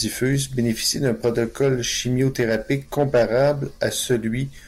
diffuses bénéficient d'un protocole chimiothérapique comparable à celui